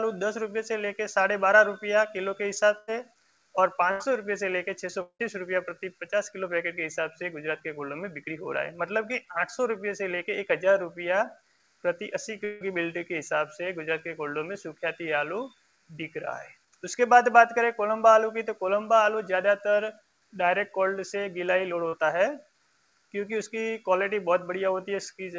आलू दस रुपये से लेकर साढ़े बारह रुपया किलो के हिसाब से और पाँच सौ रुपये से लेकर छः सौ पच्चीस रुपया प्रति पचास किलो पैकेट के हिसाब से गुजरात के गोल्डन में बिक्री हो रहा है मतलब कि आठ सौ रुपये से लेकर एक हज़ार रुपया प्रति अस्सी की बिल्टी के हिसाब से गुजरात के गोल्डन में सुख्याती आलू बिक रहा है उसके बाद बात करें कोलम्बा आलू की तो कोलम्बा आलू ज़्यादातर डायरेक्ट कोल्ड से गिलाई लोड होता है क्योंकि उसकी क्वालिटी बहुत बढ़िया होती है इसकी